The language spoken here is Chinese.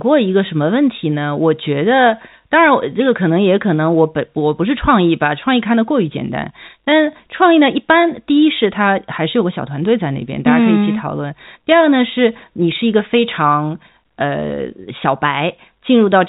过一个什么问题呢？我觉得，当然，我这个可能也可能，我本我不是创意，把创意看得过于简单。但创意呢，一般第一是它还是有个小团队在那边，大家可以一起讨论；，第二个呢，是你是一个非常呃小白进入到